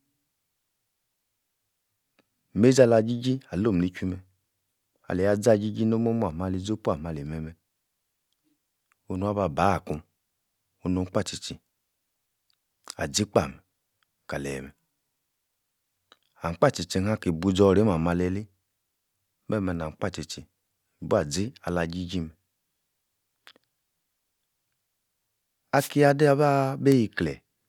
meizi alah-jiji, alo'm ni-chwui meh aleyi-ah-zaji-ji no'-mo'mu ah-meh ali zopu ah-meh-meh, onua-ba-bah-kun, onu-kpah-tchi-tchi azi-kpah-meh, kaleyi-meh ahm-kpah tchi-tchi hanki-buzoreim ah-mah lei-lei, meh-meh nam-kpah tchi-tchi, mbua-zi alah-ji-ji meh, akia-dei abah-bi kleh